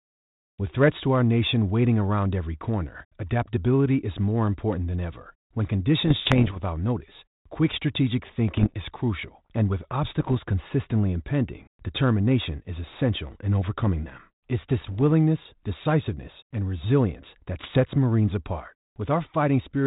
With threats to our nation waiting around every corner, adaptability is more important than ever. When conditions change without notice, quick strategic thinking is crucial. And with obstacles consistently impending, determination is essential in overcoming them. It's this willingness, decisiveness, and resilience that sets Marines apart. With our fighting spirit,